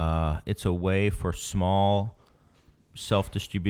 uh, it's a way for small, self-distributed